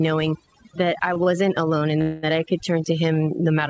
knowing that I wasn't alone and that I could turn to him no matter